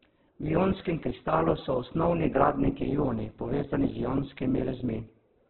V ionskem kristalu so osnovni gradniki ioni povezani z ionskimi vezmi.